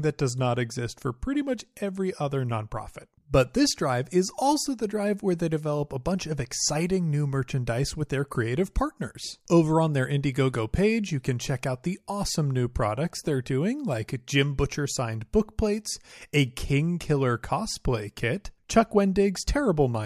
that does not exist for pretty much every other nonprofit. But this drive is also the drive where they develop a bunch of exciting new merchandise with their creative partners. Over on their Indiegogo page, you can check out the awesome new products they're doing, like Jim Butcher signed book plates, a Kingkiller cosplay kit, Chuck Wendig's Terrible Mind